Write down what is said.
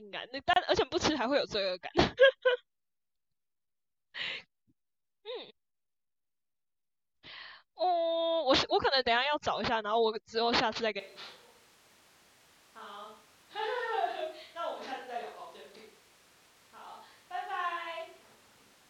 安，那但而且不吃还会有罪恶感。嗯，哦，我我可能等一下要找一下，然后我之后下次再跟你说。好，那我们下次再聊保健品。好，拜拜。